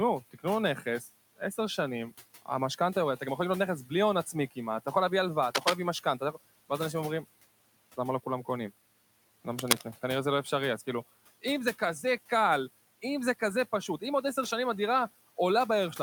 תשמעו, תקנו נכס, עשר שנים, המשכנתה יורדת, אתה גם יכול לקנות נכס בלי הון עצמי כמעט, אתה יכול להביא הלוואה, אתה יכול להביא משכנתה, יכול... ואז אנשים אומרים, אז למה לא כולם קונים? למה שאני אקנה? כנראה זה לא אפשרי, אז כאילו, אם זה כזה קל, אם זה כזה פשוט, אם עוד עשר שנים הדירה עולה בערך שלה,